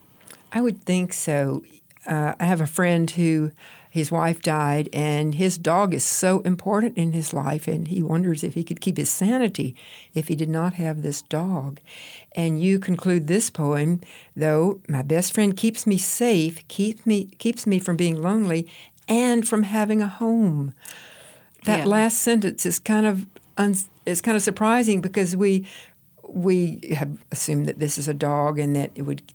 I would think so. Uh, I have a friend who his wife died, and his dog is so important in his life, and he wonders if he could keep his sanity if he did not have this dog. And you conclude this poem, though, my best friend keeps me safe, keeps me, keeps me from being lonely, and from having a home. That yeah. last sentence is kind of un- it's kind of surprising because we we have assumed that this is a dog and that it would